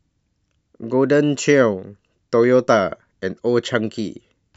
Golden Churn Toyota and Old Chang Kee